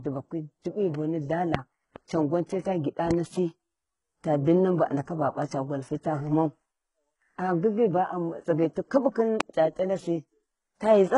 dibakwi jiɓɓi boni lthaltha can gwa sai ta gyida nasi ta dinna bu a ndaka p’a tasi ca gwalfu ta ghuamau ta ngingiyi ba’a tsigiti kib khin e’ac’allasi taghi